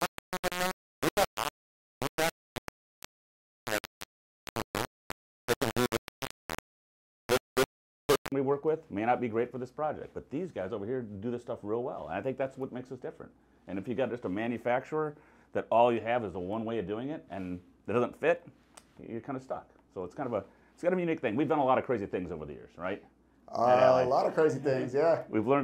than everybody else, we've got options. We've got different plants, different fabricators, different people we go to that can do different things for us. And so this, this person we work with may not be great for this project, but these guys over here do this stuff real well. And I think that's what makes us different. And if you got just a manufacturer that all you have is the one way of doing it and that doesn't fit, you're kind of stuck. So it's kind of a it's kind of a unique thing. We've done a lot of crazy things over the years, right? Uh, a lot of crazy things, yeah. We've learned